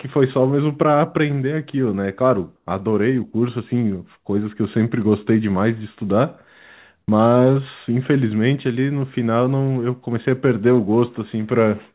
que foi só mesmo para aprender aquilo, né? Claro, adorei o curso, assim, coisas que eu sempre gostei demais de estudar, mas, infelizmente, ali no final não, eu comecei a perder o gosto, assim, para